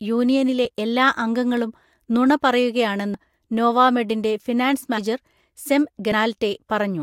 യൂണിയനിലെ എല്ലാ അംഗങ്ങളും നുണ പറയുകയാണെന്ന് നോവാമെഡിൻ്റെ ഫിനാൻസ് മാനേജർ സെം ഗനാൽറ്റേ പറഞ്ഞു.